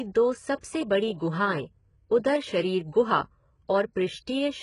दो सबसे बड़ी गुहाएँ उदर शरीर गुहा और पृष्ठीय